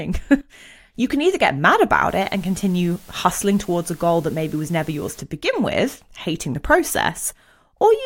You can either get mad about it and continue hustling towards a goal that maybe was never yours to begin with, hating the process, or you